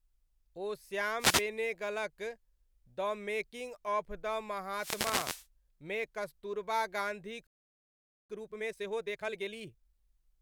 ओ श्याम बेनेगलक 'the making of the Mahatma' मे कस्तूरबा गाँधीक रूपमे सेहो देखल गेलीह।